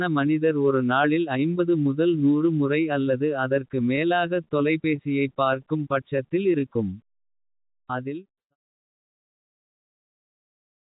மனிதர் ஒரு நாளில முதல். முறை அல்லது அதற்கு மேலாக தொலைபேசியைப் பார்க்கும். பட்சத்தில் இருக்கும் அதில் சமூக ஊடகங்களில் செஞ்சல் பார்க்க.